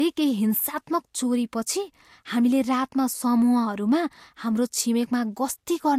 केही हिंसात्मक चोरीपछि हामीले रातमा समूहहरूमा हाम्रो छिमेकमा गस्ती गर्न